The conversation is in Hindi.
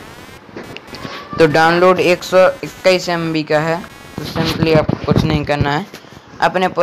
तो डाउनलोड एक सौ इक्कीस एम बी का है तो सिंपली आपको कुछ नहीं करना है अपने